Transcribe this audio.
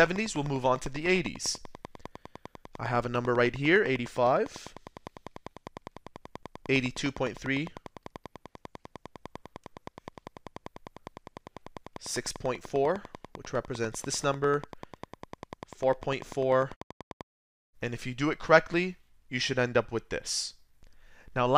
70s, we'll move on to the 80s. I have a number right here, 85, 82.3, 6.4, which represents this number, 4.4, and if you do it correctly, you should end up with this. Now